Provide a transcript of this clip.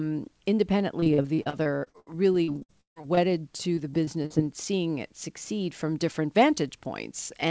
them, independently of the other, really were wedded to the business and seeing it succeed from different vantage points.